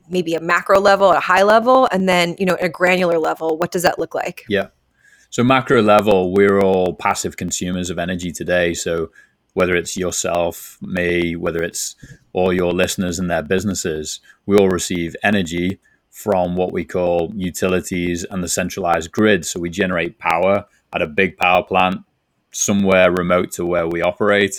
maybe a macro level, a high level and then, you know, at a granular level, what does that look like? Yeah. So macro level, we're all passive consumers of energy today, so whether it's yourself, me, whether it's all your listeners and their businesses, we all receive energy from what we call utilities and the centralized grid. So we generate power at a big power plant somewhere remote to where we operate.